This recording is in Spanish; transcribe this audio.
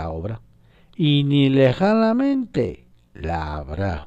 la obra, y ni lejanamente la habrá.